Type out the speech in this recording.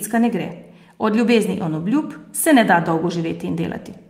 ficka ne gre, od ljubezni in obljub se ne da dolgo živeti in delati.